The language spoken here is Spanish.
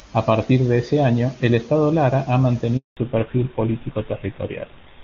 A partir de ese año, el Estado Lara ha mantenido su perfil político-territorial.